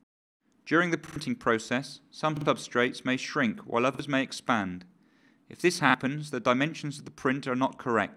During the printing process, some substrates may shrink while others may expand. If this happens, the dimensions of the print are not correct.